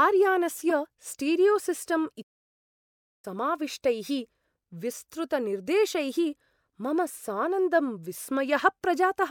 Car यानस्य stereo system समाविष्टैः विस्तृतनिर्देशैः मम सानन्दं विस्मयः प्रजातः।